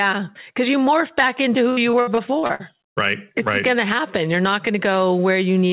Yeah, because you morph back into who you were before. Right. It's right. going to happen. You're not going to go where you need